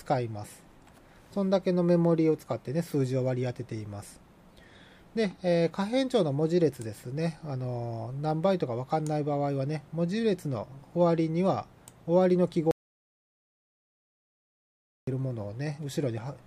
使います。そんだけのメモリを使ってね、数字を割り当てています。で、えー、可変長の文字列ですね、あのー、何倍とか分かんない場合はね、文字列の終わりには、終わりの記号れるものをね、後ろに